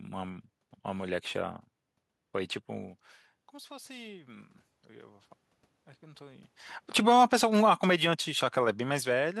uma, uma mulher que já Foi tipo, um- como se fosse, hum, eu vou falar, acho que eu não tô, em- tipo, é uma pessoa, um, uma comediante, só que ela é bem mais velha